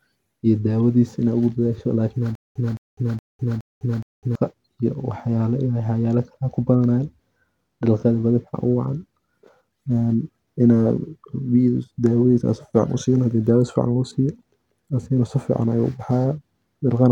iyo dawadha hada ohu dadhasho dilqa iyo waxyala kabadanay dawadha hada si fican usiso dilqa